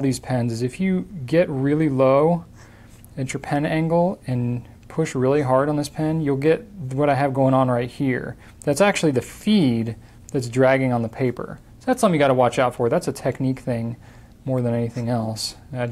these pens is if you get really low at your pen angle and push really hard on this pen, you'll get what I have going on right here. That's actually the feed that's dragging on the paper. So that's something you gotta watch out for. That's a technique thing more than anything else. I